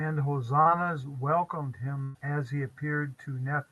And hosannas welcomed him as he appeared to the